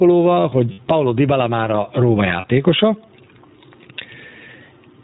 szurkolóval, hogy Paulo Dybala már a Róma játékosa,